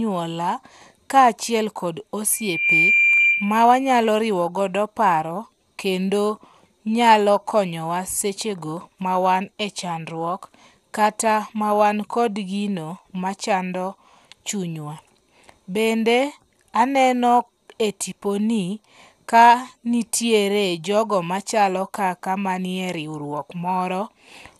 anyuola kaa chiel kod osiepe mawanyalo riwogo paro kendo nyalo konyowa sechego ma wan e chandruok kata mawan kod gino machando chunywa, bende aneno e tiponi kanitiere jogo machalo kaka maniere riwruok moro